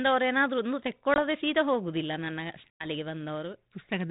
ಬಂದವರೇನಾದ್ರೂ ಒಂದು ತೆಕ್ಕೊಳ್ಳದೆ ಸೀದಾ ಹೋಗುದಿಲ್ಲ ನನ್ನ ಸ್ಟಾಲಿಗೆ ಬಂದವರು ಪುಸ್ತಕದ